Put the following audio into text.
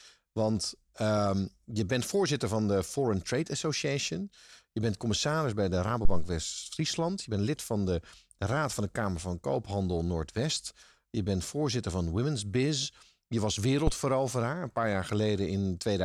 Want ehm, je bent voorzitter van de Foreign Trade Association. Je bent commissaris bij de Rabobank West-Friesland. Je bent lid van de Raad van de Kamer van Koophandel Noordwest. Je bent voorzitter van Women's Biz. Je was wereldveroveraar een paar jaar geleden in